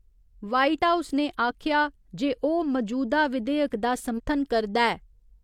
White House ने आखेआ जे ओह् मजूदा विधेयक दा समर्थन करदा ऐ।